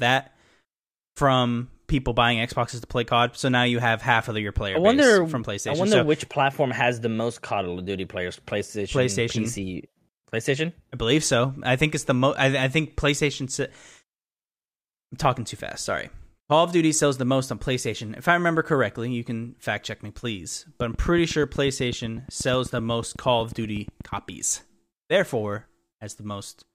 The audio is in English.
that from people buying Xboxes to play COD. So now you have half of your player I wonder, base from PlayStation. I wonder so, which platform has the most COD of Duty players: PlayStation, PlayStation, PC, PlayStation. I believe so. I think it's the most. I, I, think PlayStation. Si- I'm talking too fast. Sorry. Call of Duty sells the most on PlayStation. If I remember correctly, you can fact check me, please. But I'm pretty sure PlayStation sells the most Call of Duty copies. Therefore, has the most